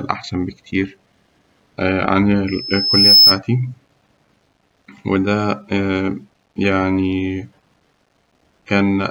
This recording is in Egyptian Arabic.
أحسن بكتير عن الكلية بتاعتي وده يعني كان